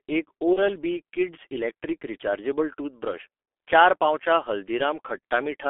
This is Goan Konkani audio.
एक oral B kids electric rechargeable toothbrush, चार पाउचां हल्दीराम खट्टा मीठा